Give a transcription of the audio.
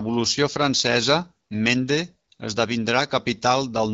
Revolució Francesa Mende esdevindrà capital del